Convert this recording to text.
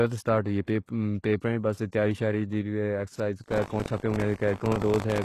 سٹارٹر ہیں بلکہ تیاری شادی دی ہوئی ہے۔ ایکسرسائز کا کوئی چھپی ہوئی روزانہ روٹین ہے